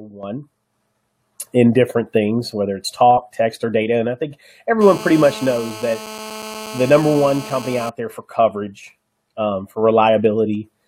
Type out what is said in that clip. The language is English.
one in different things, whether it's talk, text, or data. And I think everyone pretty much knows that the number one company out there for coverage, um, for reliability,